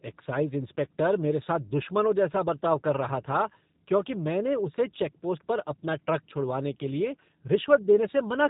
exercise inspector मेरे साथ दुश्मनों जैसा बर्ताव कर रहा था, क्योंकि मैंने उसे चेकपोस्ट पर अपना ट्रक छुड़वाने के लिए रिश्वत देने से मना